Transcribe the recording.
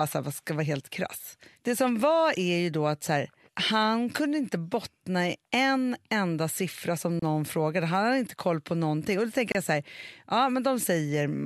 så här, ska vara helt krass. Det som var är ju då att så här, han kunde inte bottna i en enda siffra som någon frågade. Han hade inte koll på någonting. Och då tänker jag så här, ja men de säger